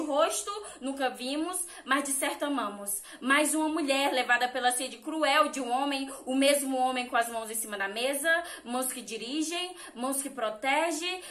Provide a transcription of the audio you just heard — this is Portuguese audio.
rosto nunca vimos mas de certo amamos. Mais uma mulher levada pela sede cruel de um homem, o mesmo homem com as mãos em cima da mesa, mãos que dirigem, mãos que protegem,